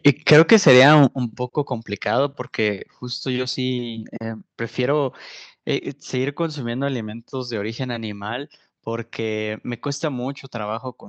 y creo que sería un, un poco complicado porque justo yo sí eh, prefiero eh, seguir consumiendo alimentos de origen animal porque me cuesta mucho trabajo